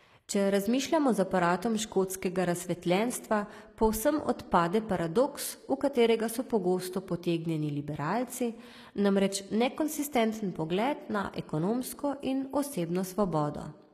Če razmišljamo z aparatom škotskega razsvetljenstva, povsem odpade paradoks, v katerega so pogosto potegnjeni liberalci, namreč nekonsistenten pogled na ekonomsko in osebno svobodo.